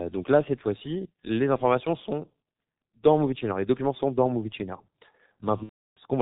donc là, cette fois-ci, les informations sont dans Movie Les documents sont dans Movie Maintenant, ce qu'on